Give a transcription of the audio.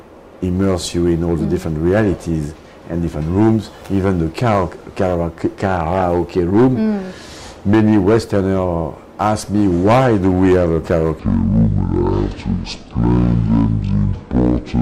immerse you in all the mm. different realities and different rooms even the karaoke room mm. many westerners ask me why do we have a karaoke room and i have to explain them the importance